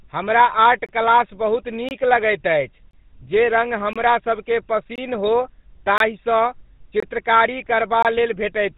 हमरा art class बहुत नीक लगैत अछि। जे रङ्ग हमरा सभकेँ पसिन हो ताहिएसँ चित्रकारी करबालेल भेटैत